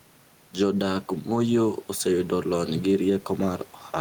Jodak Moyoo oseyudo lony gi rieko mar ohala.